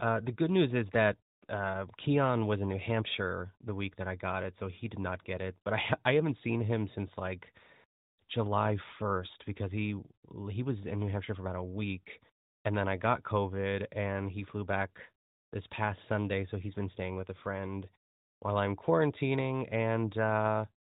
Uh, the good news is that uh, Keon was in New Hampshire the week that I got it, so he did not get it. But I, I haven't seen him since like July 1st because he he was in New Hampshire for about a week and then I got COVID and he flew back this past Sunday, so he's been staying with a friend while I'm quarantining and uh,